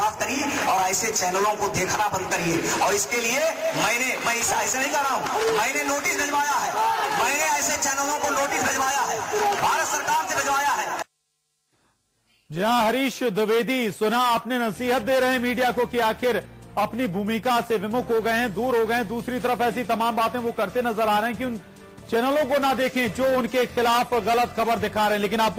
करिए और ऐसे चैनलों को देखना बंद करिए और इसके लिए मैंने मैं इस, ऐसे नहीं कर रहा हूँ मैंने नोटिस भिजवाया है मैंने ऐसे चैनलों को नोटिस भिजवाया है भारत सरकार से भिजवाया है जी हाँ हरीश द्विवेदी सुना आपने नसीहत दे रहे मीडिया को कि आखिर अपनी भूमिका से विमुख हो गए हैं दूर हो गए हैं दूसरी तरफ ऐसी तमाम बातें वो करते नजर आ रहे हैं कि उन चैनलों को ना देखें जो उनके खिलाफ गलत खबर दिखा रहे हैं लेकिन आपको